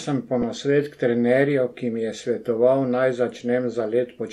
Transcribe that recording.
sem po nasvet k trenerju, ki mi je svetoval, naj začnem zalet